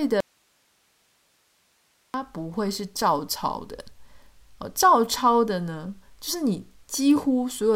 的他不会是照抄的，哦，照抄的呢，就是你几乎所有